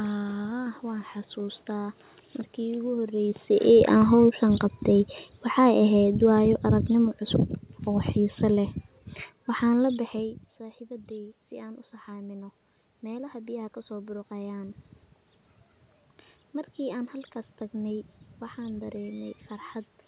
Haaa waxasusta marki igu horeysay ee hooshan qabtay waxay eheyt wayo aragnimo cususb oo slxesa leeh, waxa labaxay saxibaday si aa u aminoh meelaha biyaha burqayan marki an halkas tagnay waxadareemay farxaat